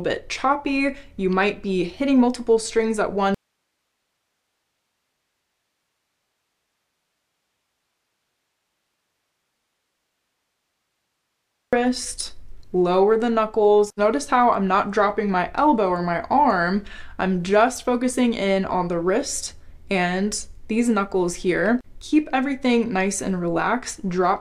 bit choppy. You might be hitting multiple strings at once wrist, lower the knuckles. Notice how I'm not dropping my elbow or my arm. I'm just focusing in on the wrist and these knuckles here. Keep everything nice and relaxed, drop